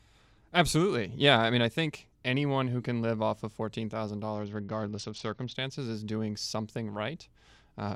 Absolutely. Yeah. I mean, I think anyone who can live off of fourteen thousand dollars, regardless of circumstances, is doing something right. Uh,